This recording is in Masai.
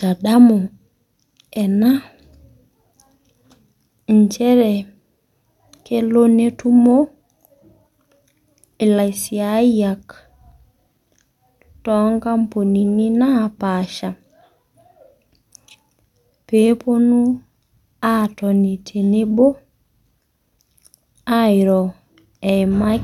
Kaitadamu ena, inchere kelo netumo ilaisiayak too nkampunini naapaasha, peepuonu aatoni tenebo airro eimaki